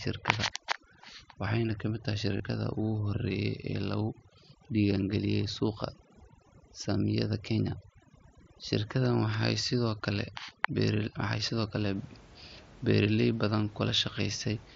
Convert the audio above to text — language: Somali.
kamid tahay shirkada ogu horereye lagu diwan galiye suqa samiyada kenya, shirkadan waxay sidiokale beraley badhan kulashaqeyse